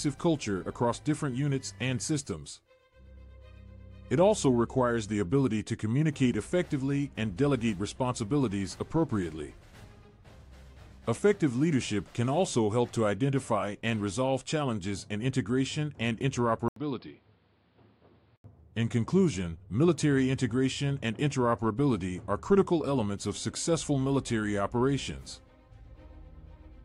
culture across different units and systems. It also requires the ability to communicate effectively and delegate responsibilities appropriately. Effective leadership can also help to identify and resolve challenges in integration and interoperability. In conclusion, military integration and interoperability are critical elements of successful military operations.